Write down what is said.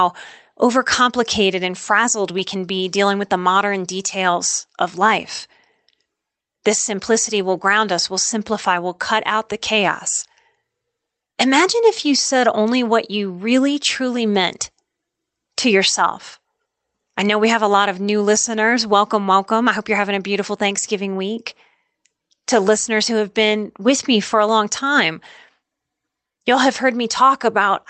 overcomplicated and frazzled we can be dealing with the modern details of life. This simplicity will ground us, will simplify, will cut out the chaos. Imagine if you said only what you really truly meant to yourself. I know we have a lot of new listeners. Welcome, welcome. I hope you're having a beautiful Thanksgiving week. To listeners who have been with me for a long time, You'll have heard me talk about